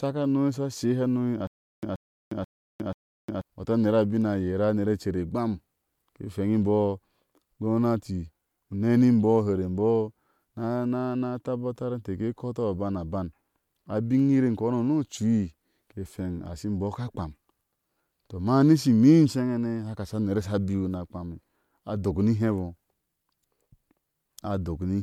eak hano sha a she hano, a wato a ner a bin a yera aner e icer egbam ke feŋ imbɔɔ u gonati u nɛne imbɔɔ hari imbɔɔ ha nana na tabatar inte ke kɔtɔ a ban a ban. a bin u uere inkononi ni ocui ke feŋ ashi imbɔɔ a ka kpam tɔ ama ni shi imi in ceneŋha ne a aka aha a ner sha abiwi a ni a kpami a dok ni he bɔɔ a adok ni